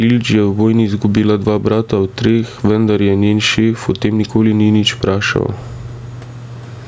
je v vojni izgubila dva brata od treh, vendar je njen šef o tem nikoli ni nič vprašal.